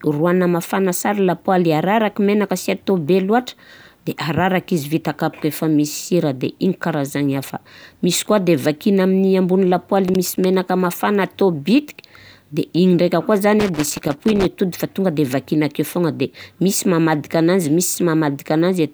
roana mafana sara i lapoaly, araraky menaka sy atao be loatra, de ararak'izy efa vita kapoka efa misy sira de igny karazagny hafa; misy koà de vakina amin'ny ambony lapoaly efa misy menaka mafana atao bitiky de igny ndraika koà zany de sy kapohigny atody fa tonga de vakina akeo foana de misy mamadika ananzy, misy sy mamadika ananzy,